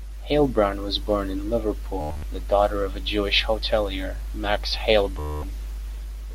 Heilbron was born in Liverpool, the daughter of a Jewish hotelier, Max Heilbron.